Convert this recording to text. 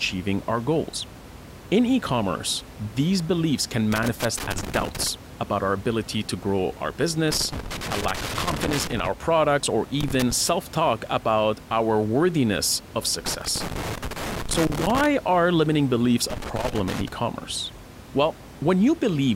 achieving our goals. In e commerce, these beliefs can manifest as doubts about our ability to grow our business, a lack of confidence in our products, or even self talk about our worthiness of success. So, why are limiting beliefs a problem in e commerce? Well, when you believe